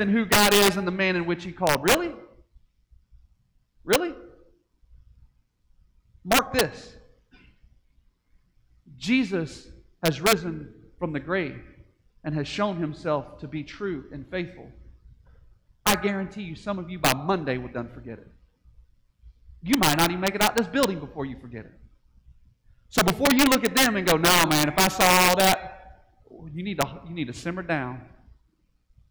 in who God is and the man in which He called. Really? Really? Mark this Jesus has risen from the grave and has shown Himself to be true and faithful. I guarantee you, some of you by Monday will done forget it. You might not even make it out this building before you forget it. So before you look at them and go, no, nah, man, if I saw all that, you need to, you need to simmer down.